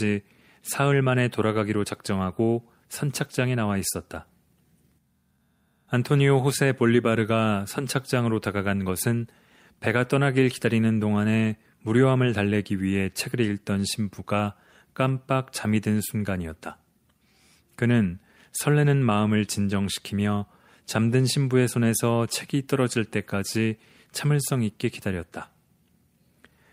사흘 만에 돌아가기로 작정하고 선착장에 나와 있었다. 안토니오 호세 볼리바르가 선착장으로 다가간 것은 배가 떠나길 기다리는 동안에 무료함을 달래기 위해 책을 읽던 신부가 깜빡 잠이 든 순간이었다. 그는 설레는 마음을 진정시키며 잠든 신부의 손에서 책이 떨어질 때까지 참을성 있게 기다렸다.